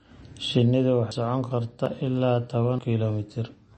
Shinnidu waxay socon kartaa ilaa toban kilomitir.